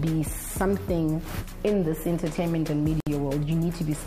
be something in this entertainment and media world, you need to be